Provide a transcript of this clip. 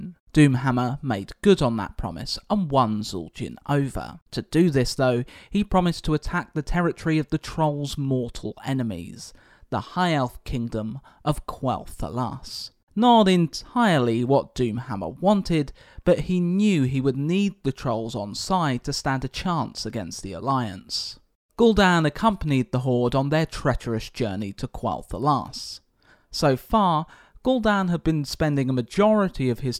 Doomhammer made good on that promise and won Zul'jin over. To do this, though, he promised to attack the territory of the trolls' mortal enemies, the High Elf Kingdom of Quel'Thalas. Not entirely what Doomhammer wanted, but he knew he would need the trolls on side to stand a chance against the Alliance. Gul'dan accompanied the Horde on their treacherous journey to Quel'Thalas. So far, Gul'dan had been spending a majority of his